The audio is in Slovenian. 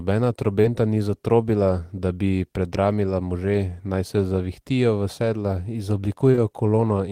Nobena trobenta ni zatrobila, da bi predramila može, naj se zavihtijo v sedla, izoblikujejo kolono